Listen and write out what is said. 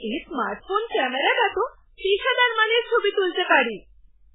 এই স্মার্টফোন ক্যামেরাটা তো পেশাদার মানের ছবি তুলতে পারে।